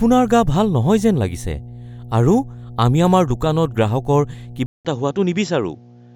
আপোনাৰ গা ভাল নহয় যেন লাগিছে আৰু আমি আমাৰ দোকানত গ্ৰাহকৰ কিবা এটা হোৱাটো নিবিচাৰোঁ।